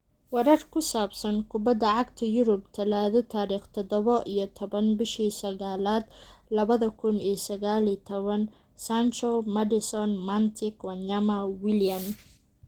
Warar ku saabsan Kubada Cagta Yurub Talaado tarikh dodaba iyo tawan bishi saqalad lawadha kun iyo saqal iyo tawan: Sancho, Maddison, Matic, Wanyama, Willian